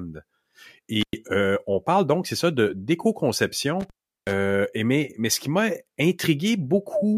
Et euh, on parle donc, c'est ça, d'éco-conception. Euh, et mais, ce qui m'a intrigué beaucoup